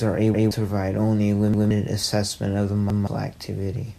are able to provide only a limited assessment of the muscle activity.